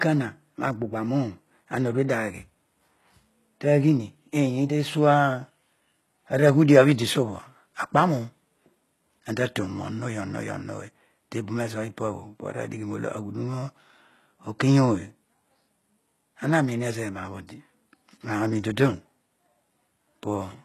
ekong agbu gha anuuna ana oruedio aghi taghuidia obho iditesuo obho akpanuun anta tun nohsn ooy tebumezobho ipas bho arua dighi nezolo oke eeng ana nin ezo ena bho odi ainrui dodon po